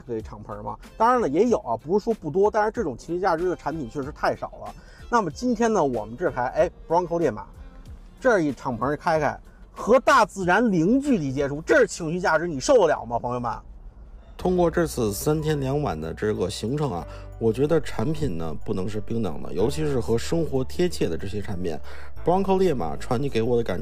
可以敞篷吗？当然了，也有啊，不是说不多，但是这种情绪价值的产品确实太少了。那么今天呢，我们这台哎 Bronco 猎马，这一敞篷开开，和大自然零距离接触，这是情绪价值，你受得了吗，朋友们？通过这次三天两晚的这个行程啊，我觉得产品呢不能是冰冷的，尤其是和生活贴切的这些产品。Bronco 列马，传递给我的感